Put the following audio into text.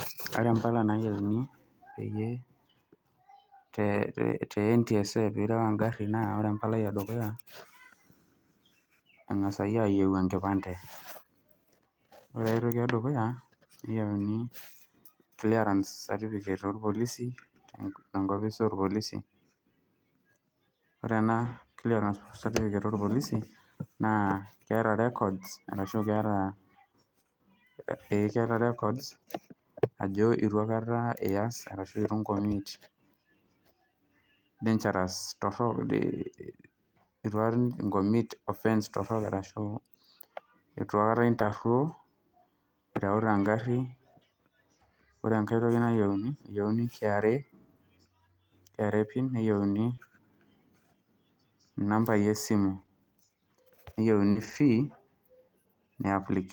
Kore impala naayiuni peyie te NTSA peyie ireu engari naa, ore empalai e dukuya, angasi aayiou enkipande. Ore ai toki e dukuya, neyiouni clerance certificate olpolisi tenkopisi oolpolisi, ore ena cearance certificate oolpolisi, naa keata ]records, arashu keata ,ee keata records ajo eitu aikata ias, arashu eitu aikata inkomit dangerous offence ashu eitu aikata intaruo, irewita engari. Ore enkai toki nayieuni, eyieuni KRA pin , neyieuni inambai esimu, neyieuni fee e application